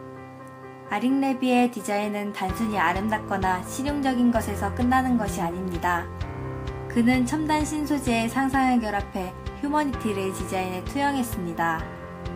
아릭레비의 디자인은 단순히 아름답거나 실용적인 것에서 끝나는 것이 아닙니다. 그는 첨단 신소재의 상상을 결합해 휴머니티를 디자인에 투영했습니다.